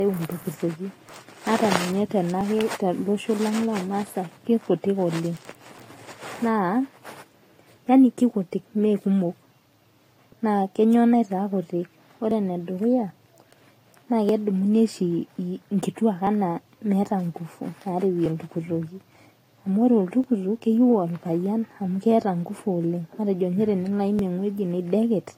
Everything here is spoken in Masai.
intukutuki hata ninye to losho lang' lormasae kikutik oleng'. Naa yaani kikutik mee kumok naa kainyoo naitaa kutik? Ore ene dukuya naa kedumunu oshi inkituak anaa meeta ingufu narewie iltukituki. Amu ore oltukutuk keyeu orpayian amuu keeta ngufu oleng'. Matejo ninye naji tenelo aim eweji maideket